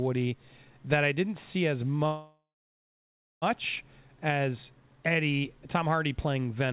Woody that I didn't see as much as Eddie Tom Hardy playing Venom.